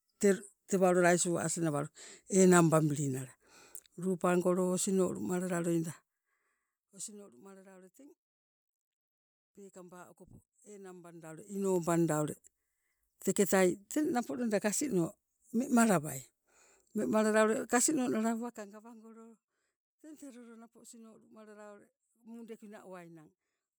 Tee tewalo lais uwa asi nawalo enang babilinna, luupangolo osino lumalala loida, osino lumalala teng peekamba okopo ule enang banda inobanda ule teketai teng napo loida kasino memalawai. Memalala ule kasinola uwaka gawangolo teng telo loo napo osino lumalala ule mudekina owainang